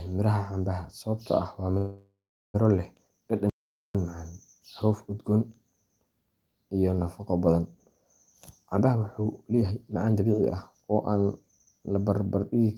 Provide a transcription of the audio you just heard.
miraha cambaha sababtoo ah waa miro leh dhadhan macaan, caraf udgoon, iyo nafaqo badan. Cambaha wuxuu leeyahay macaan dabiici ah oo aan la barbar dhigi